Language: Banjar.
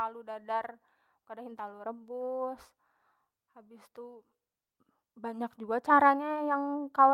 hintalu dadar kada hintalu rebus, habis tu banyak jua caranya yang kawa